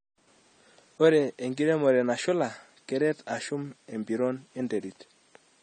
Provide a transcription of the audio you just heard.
Ore enkiremore nashula keret ashum empiron enterit.